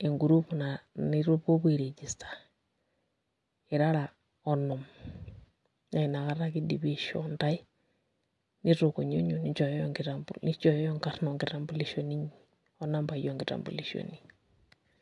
engroup naa aipuopuo airegister irara onom naa inakata ake idimi aishoo ntae nitukunyunyu ninchooyoyo nkitambulishoni, ninchooyoyo nkarn onkitambulishoni inyi onmabaai nkitambulishoni.